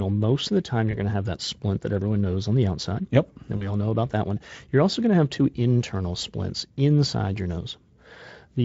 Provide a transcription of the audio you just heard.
most of the time you're going to have that splint that everyone knows on the outside. Yep. And all know about that one. You're also going to have two internal splints inside your nose. The